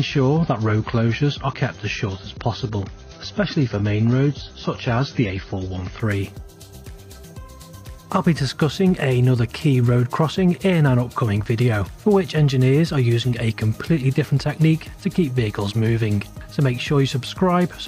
ensure that road closures are kept as short as possible, especially for main roads such as the A413. I'll be discussing another key road crossing in an upcoming video, for which engineers are using a completely different technique to keep vehicles moving, so make sure you subscribe so